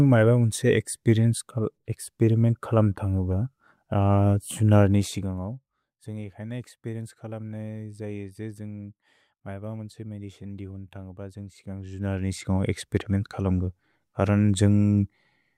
मैब म्त्से एक्स्पेरिमेन्त् कलम् तन्गु ब, जुनर् नि सिकन्गौ। जुन्ग् इकैन एक्स्पेरिएन्चे कलम् ने जये जे जुन्ग् मैब म्त्से मेदिततिओन् दि हुन् तन्गु ब जुन्ग् सिकन्ग् जुनर् नि सिकन्गु एक्स्पेरिमेन्त् कलम् गु। अरन् द्जुन्ग्